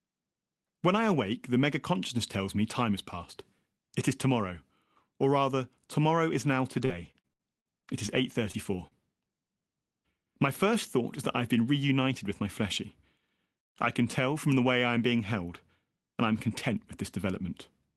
When I awake, the mega consciousness tells me time has passed. It is tomorrow, or rather, tomorrow is now today. It is 8:34. My first thought is that I've been reunited with my fleshy. I can tell from the way I am being held, and I'm content with this development.